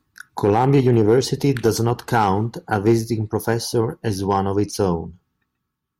Columbia University does not count a Visiting Professor as one of its own.